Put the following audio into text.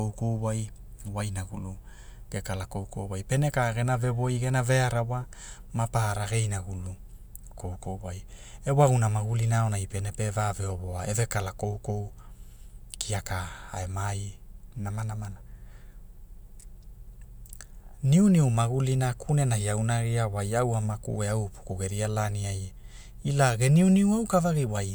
koukou wai, wa inagulu, ge kala koukoua wai pene ka gena vevoi gena vearawa maparara ge inagulu, koukou wai, e magumuna magulina aonai pene pe va ve ovoa e ve kala koukou, kiaka, a e maai, namanamana. Niuniu magulina kunena auna a agia wai au amaku e au upuku geria lani ai, ila ge niuniu aukavagi wai